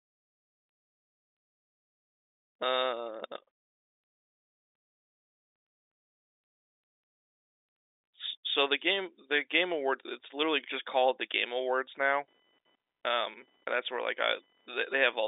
Uh, s- so the game the Game Awards it's literally just called the Game Awards now. Um, and that's where like I th- they have all